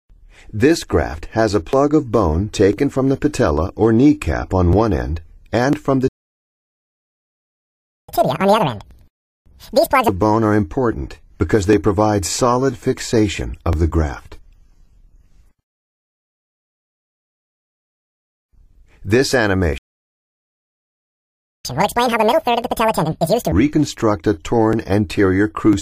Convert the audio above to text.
This graft has a plug of bone taken from the patella or kneecap on one end and from the tibia on the other end. These plugs of bone are important because they provide solid fixation of the graft. This animation will explain how the middle third of the patella tendon is used to reconstruct a torn anterior cruciate